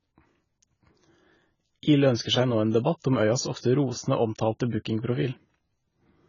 Ihle ønsker seg nå en debatt om Øyas ofte rosende omtalte bookingprofil.